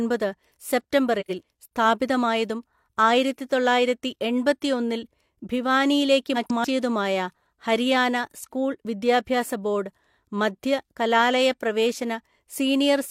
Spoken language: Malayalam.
സെപ്റ്റംബറിൽ സ്ഥാപിതമായതും ആയിരത്തിതൊള്ളായിരത്തി എണ്‍പത്തിഒന്നില്‍ ഭിവാനിയിലേക്ക് മാറ്റിയതുമായ ഹരിയാന സ്കൂൾ വിദ്യാഭ്യാസ ബോർഡ്, മദ്ധ്യ, കലാലയപ്രവേശന, സീനിയർ